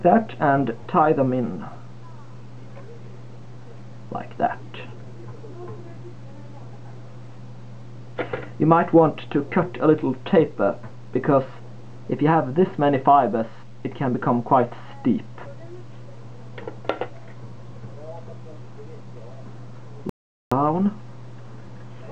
that, and tie them in. Like that. you might want to cut a little taper because if you have this many fibers it can become quite steep. down.